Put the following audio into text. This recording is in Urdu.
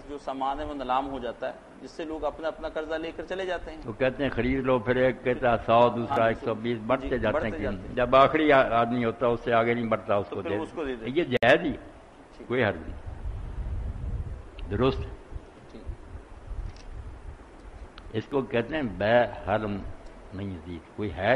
جو سامان ہے وہ نلام ہو جاتا ہے جس سے لوگ اپنا اپنا قرضہ لے کر چلے جاتے ہیں وہ کہتے ہیں خرید لو پھر ایک کہتا سو دوسرا ہاں، ایک سو بیس جی، بڑھتے جاتے ہیں جب آخری آدمی ہوتا ہے اس سے آگے نہیں بڑھتا اس کو دے یہ جہد ہی کوئی حرض نہیں درست اس کو کہتے ہیں بے حرم نہیں زید کوئی ہے